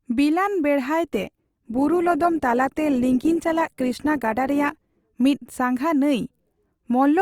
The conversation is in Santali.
ᱵᱤᱞᱟᱹᱱ ᱵᱮᱲᱦᱟᱭ ᱛᱮ ᱵᱩᱨᱩ ᱞᱚᱫᱚᱢ ᱛᱟᱞᱟᱛᱮ ᱞᱤᱸᱜᱤᱱ ᱪᱟᱞᱟᱜ ᱠᱨᱤᱥᱱᱟ ᱜᱟᱰᱟ ᱨᱮᱭᱟᱜ ᱢᱤᱫ ᱥᱟᱸᱜᱟ ᱱᱟᱹᱭ